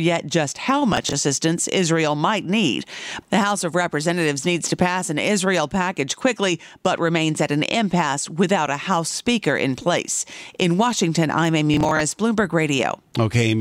yet just how much assistance Israel might need. The House of Representatives needs to pass an Israel package quickly, but remains at an impasse without a House Speaker in place. In Washington, I'm Amy Morris, Bloomberg Radio. Okay,